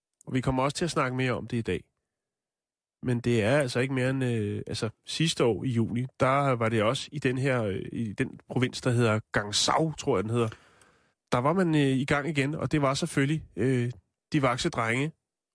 Og vi kommer også til at snakke mere om det i dag. Men det er altså ikke mere end... Øh, altså, sidste år i juni, der var det også i den her... Øh, I den provins, der hedder Gangsau, tror jeg, den hedder. Der var man øh, i gang igen, og det var selvfølgelig øh, de vakse drenge